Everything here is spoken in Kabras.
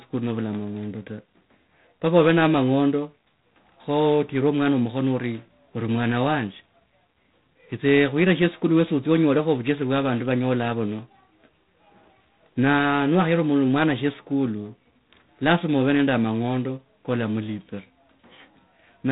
sheskulu novula mangondo ta, mpaka ove na mangondo khatire mwana mukhono ori mwana wanje yitsa ekhuire shekulu wes. Otsie onyolekha vuchesi vwa vandu vanyola vuno. Na niwakhira mwana wheskulu lasima avee na mangondo kolamlipira. Na